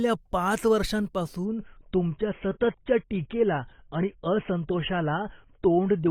गेल्या पाच वर्षांपासून तुमच्या सततच्या टीकेला आणि असंतोषाला तोंड देऊन